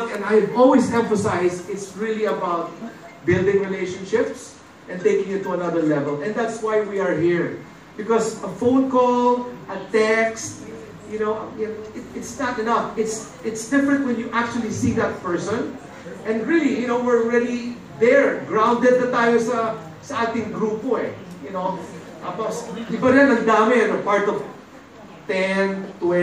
and I always emphasize, it's really about building relationships, and taking it to another level. And that's why we are here. Because a phone call, a text, you know, it, it's not enough. It's, it's different when you actually see that person. And really, you know, we're already there. Grounded na tayo sa, sa ating grupo eh. You know, tapos, iba rin ang dami, ano, part of 10,